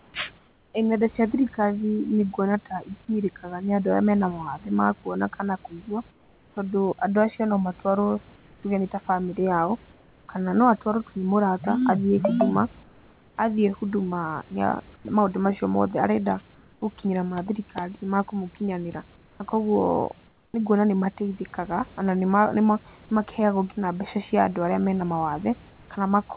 Nenda cia thirikari nĩ nguona ta ikinyĩrĩkaga nĩ andũ arĩa me mawathe ma kuona kana kũigua tondũ andũ acio no matwarwo tuge nĩ ta bamĩrĩ yao kana no atwaro tu nĩ mũrata athiĩ Huduma, athiĩ Huduma maũndũ macio mothe arenda gũkinyĩra mathirikari nĩ makũmũkinyanĩra na kuũguo nĩ nguona nĩ mateithĩkaga ona nĩ makĩheagwo nginya mbeca cia andũ arĩa me na mawathe kana